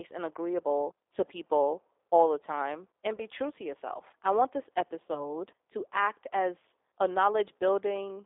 and agreeable to people all the time and be true to yourself. I want this episode to act as a knowledge building,